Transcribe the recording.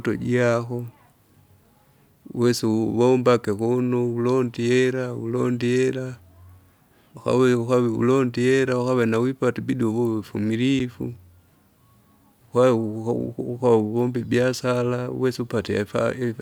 jako, uwesa uvombage kuno, ulondie ihera, ulondie ihera, akawi ukawi ulondi ihera, ukave nawipata ibidi uwe ufumilifu, kwae ukau- ukawa uvombe ibiasara uwesa upate aifa ifa